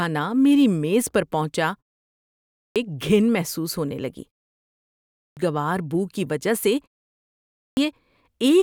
کھانا میری میز پر پہنچا گھن محسوس ہونے لگی۔ ناخوشگوار بو کی وجہ سے لیے ایک